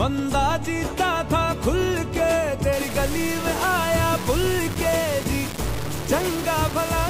बंदा जीता था खुल के तेरी गली में आया भूल के जी चंगा भला